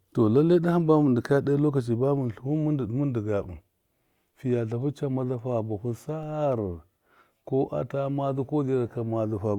tɔ lallai da hamba mɨn dikaya de lɔkaci bamɨn tluwɨn mɨndɨ gabṫɨ tlafu camaza fa bafu sar- ko ata madzɨ kɔ zɨraka, madzɨ fa